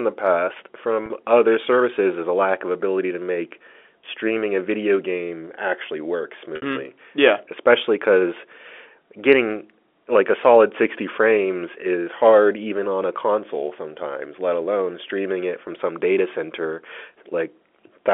the past from other services, is a lack of ability to make streaming a video game actually works mm-hmm. smoothly. Mm-hmm. Yeah. Especially because getting like a solid 60 frames is hard even on a console sometimes, let alone streaming it from some data center like